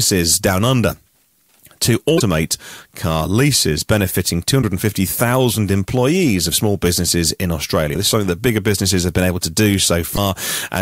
businesses down under to automate car leases, benefiting 250,000 employees of small businesses in Australia. This is something that bigger businesses have been able to do so far and